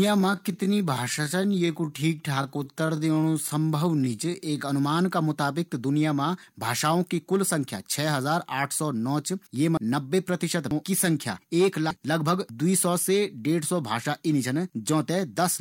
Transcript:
मा कितना भाषा छन? यिकू सटीक उत्तर देंणु संभव नी च। एक अनुमान का अनुसार दुनिया मा च हज़ार आठ सौ नौ भाषाएँ छन। ये मा नब्बे प्रतिशत की संख्या एक लाख यूँ मा एक सौ पचास से दो सौ भाषा इनी छन जौ थें दस